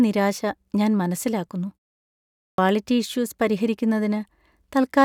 നിരാശ ഞാൻ മനസ്സിലാക്കുന്നു, ക്വാളിറ്റി ഇഷ്യൂസ് പരിഹരിക്കുന്നതിന് തത്കാലം